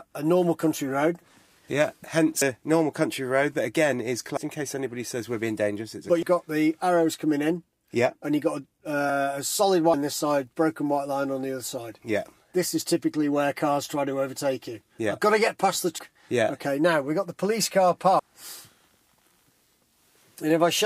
a normal country road. Yeah, hence the normal country road that again is closed, just in case anybody says we're being dangerous. It's but got the arrows coming in. Yeah. And you've got a, uh, a solid white line this side, broken white line on the other side. Yeah. This is typically where cars try to overtake you. Yeah. I've got to get past the truck. Yeah. Okay, now we've got the police car parked. And if I show